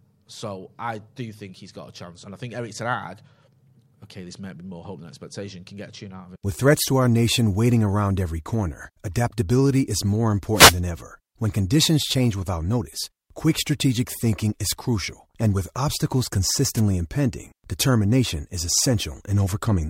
So I do think he's got a chance. And I think Eric Ten Hag, okay, this might be more hope than expectation, can get a tune out of it. With threats to our nation waiting around every corner, adaptability is more important than ever. When conditions change without notice, quick strategic thinking is crucial. And with obstacles consistently impending, determination is essential in overcoming